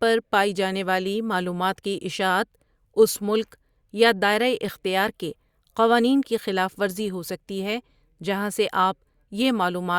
پر پائی جانے والی معلومات کی اشاعت اس ملک یا دائرہ اختیار کے قوانین کی خلاف ورزی ہو سکتی ہے جہاں سے آپ یہ معلومات